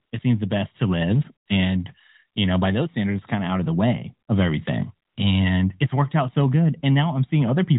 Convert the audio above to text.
it seems the best to live. And, you know, by those standards, it's kind of out of the way of everything. And it's worked out so good. And now I'm seeing other